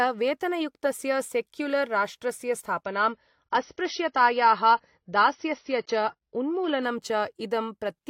वेतनयुक्तस्य secular राष्ट्रस्य स्थापनाम्, अस्पृश्यतायाः दास्यस्य च उन्मूलनं च इदं